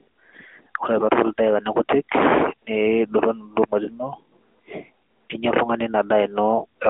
kore toorkuik dakikani kutik niidotu enaduo moti ino ninya oltung'ani ina daa ino